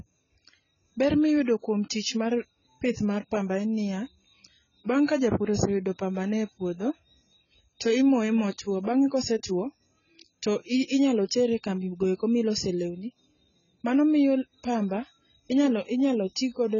Ber miyudo kuom tich mar pith mar pamba en niya, bang' ka japur ose yudo pambane e puodho, to imoye motwo. Bang' kosetwo to inyalo tere e kambi goeko milose lewni. Mano miyo pamba inyalo inyalo tigo